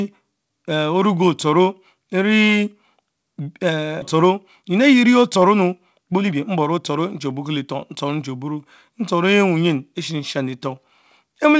ne orogo otchoro lenie otchord nyim enh tie rie atashoro beliebich mboro otichoro nuleyie wa le tor, ntchoro nche burki Lefor, ntchoren heh unyin nchie buro letor, Emile